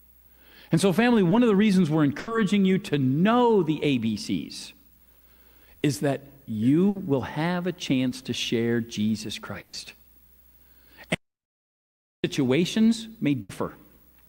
And so, family, one of the reasons we're encouraging you to know the ABCs is that you will have a chance to share Jesus Christ. situations may differ.